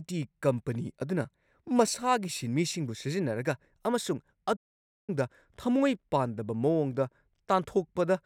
T. Company ꯑꯗꯨꯅ ꯃꯁꯥꯒꯤ ꯁꯤꯟꯃꯤꯁꯤꯡꯕꯨ ꯁꯤꯖꯤꯟꯅꯔꯒ ꯑꯃꯁꯨꯡ ꯑꯗꯨꯒꯤ ꯃꯇꯨꯡꯗ ꯊꯃꯣꯢ ꯄꯥꯟꯗꯕ ꯃꯑꯣꯡꯗ ꯇꯥꯟꯊꯣꯛꯄꯗ